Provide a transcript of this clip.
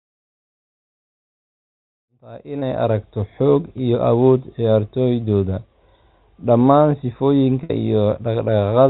Tunisia waxay rabi doontaa inay aragto xoog iyo awood ciyaartoydooda, dhammaan sifooyinka iyo dhaqdhaqaaqa